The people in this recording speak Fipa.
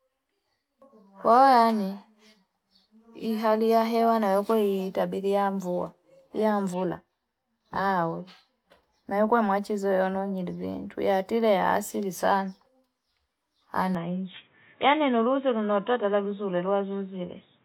Kwa hiyo yani i hali ya hewa na yuko itabiri ya mvula. Awee na yuko mwachi zoye ono njidivi. Yatire ya asili sana. Anayinchi. Yane nuruziri, nurutata la ruzuri, lua zuziri.